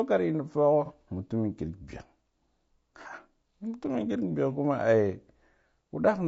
Abakar enna fa mutumin kiki nbiya hara matumin kirki mbiya kuma eh wuddah